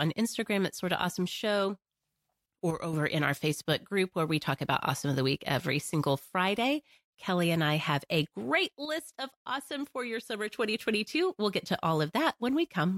on Instagram at Sorta Awesome Show or over in our Facebook group where we talk about Awesome of the Week every single Friday. Kelly and I have a great list of awesome for your summer 2022. We'll get to all of that when we come